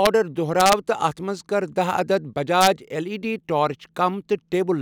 order دۄہراو تہٕ اتھ منٛز کر دہہ عدد Bajaj L E D torch کم تہ ٹیبٕل